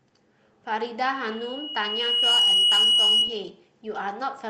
Faridah Hanum Tanya Chua and Tan Tong Hye you are not